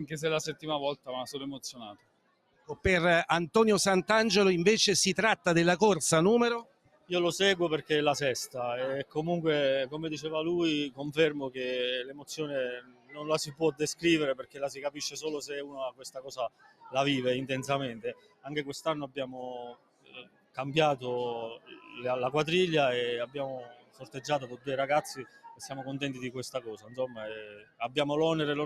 anche se è la settima volta, ma sono emozionato. Ecco, per Antonio Sant'Angelo invece si tratta della corsa numero? Io lo seguo perché è la sesta e comunque come diceva lui confermo che l'emozione non la si può descrivere perché la si capisce solo se uno questa cosa la vive intensamente. Anche quest'anno abbiamo eh, cambiato la quadriglia e abbiamo sorteggiato con due ragazzi e siamo contenti di questa cosa. Insomma, eh, abbiamo l'onere e